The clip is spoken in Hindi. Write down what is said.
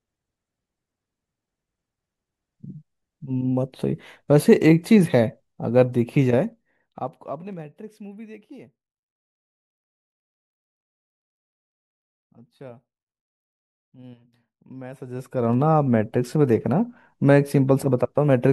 बात सही वैसे एक चीज है अगर देखी जाए आप आपने मैट्रिक्स मूवी देखी है अच्छा, हम्म मैं सजेस्ट कर रहा हूँ ना आप मैट्रिक्स में देखना मैं एक सिंपल सा बताता हूँ मैट्रिक्स